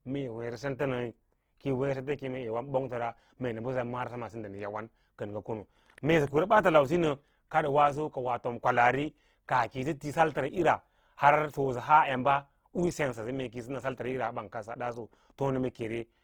meeyi weẽrə sentə nəv, kíyi weẽ rə pa yí keẽ eera bong təra mee ndə siyoi mara sema sinda nə yawan kənə kono mee sə kuva baatə lausiya nə wasa ka wo tona kwalaari kaah kiyisə to balfara’íra har sə wo sə haa emba uuí sansə sase mee kiyi na salttəre irs ban kadsa daaso tone ma kene